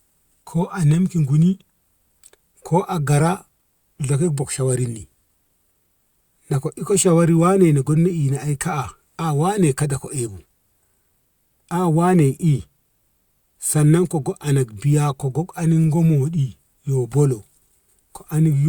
ko anem ki guni ko a gara laka boksha wurin ni naka iko shawarni wane gonni ina ka`a a wane kada ka ebu a wane i sanna ko go anak biya ko gog anin go moɗi yo bolo ko ani